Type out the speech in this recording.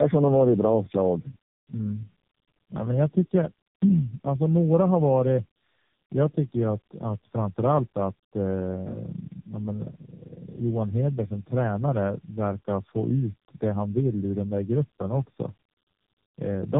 Persson har varit i bra avslag. Mm. Ja, men jag tycker alltså Mora har varit. Jag tycker ju att, att framför allt att eh, ja, men, eh, Johan Hedberg som tränare verkar få ut det han vill ur den där gruppen också. Eh, de